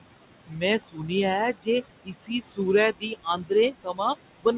में सुनेआ ऐ जे इस्सी सूरै दियें आंदरें थमां